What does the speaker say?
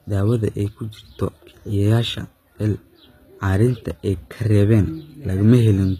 dawada ay ku jirto kiciyeyaasha L-carnitine ee ay rabeen lagama helin